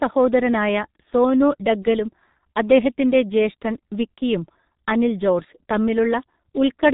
സഹോദരനായ സോനു ഡഗ്ഗലും അദ്ദേഹത്തിൻ്റെ ജ്യേഷ്ഠൻ വിക്കിയും (അനിൽ ജോർജ്) തമ്മിലുള്ള ഉത്ക്കടവും